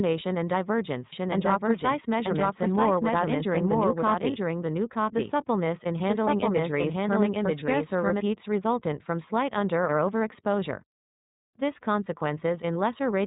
illumination and divergence, and draw precise measurements and more without injuring the new copy. The suppleness in handling imageries permits for scarcer repeats resultant from slight under or overexposure. This consequences in lesser